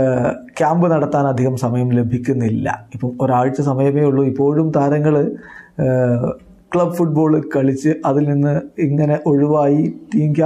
camp നടത്താൻ അധികം സമയം ലഭിക്കുന്നില്ല ഇപ്പം ഒരാഴ്ച സമയമേ ഉള്ളൂ ഇപ്പോഴും താരങ്ങൾ ക്ലബ് ഫുട്ബോൾ കളിച്ച് അതിൽ നിന്ന് ഇങ്ങനെ ഒഴിവായി ടീം